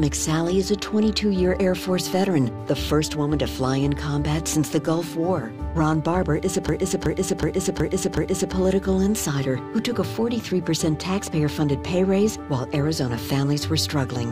McSally is a 22-year Air Force veteran, the first woman to fly in combat since the Gulf War. Ron Barber is a political insider who took a 43% taxpayer-funded pay raise while Arizona families were struggling.